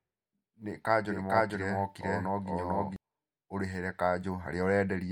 kanjũ nĩmokire, tondũ no nginya ũ ũrĩhĩre kanjũ, harĩa ũrenderia,